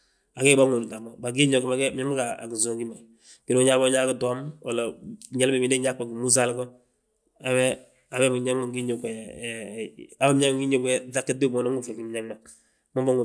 A gee bâŋóodna mo, mee gin yo ge biñaŋ ma ga ginsów wi ma, gini binyaa bo biyaa bo toom, walla njali bimindi nyaa gbo gimmúsal go. A we biñaŋ ngi ŧage tíw ma winan wúfli ngi biñaŋ ma, biñaŋ ma